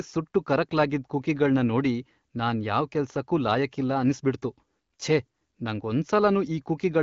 ಸುಟ್ಟು ಕರಕ್ಲಾಗಿದ್ ಕುಕೀಗಳ್ನ ನೋಡಿ ನಾನ್ ಯಾವ್ ಕೆಲ್ಸಕ್ಕೂ ಲಾಯಕ್ಕಿಲ್ಲ ಅನ್ನಿಸ್ಬಿಡ್ತು, ಛೇ, ನಂಗ್ ಒಂದ್ಸಲನೂ ಈ ಕುಕೀಗಳ್ನ